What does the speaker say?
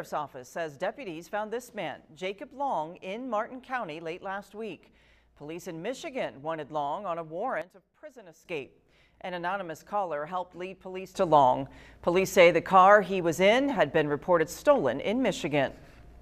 Office says deputies found this man, Jacob Long, in Martin County late last week. Police in Michigan wanted Long on a warrant of prison escape. An anonymous caller helped lead police to Long. Police say the car he was in had been reported stolen in Michigan.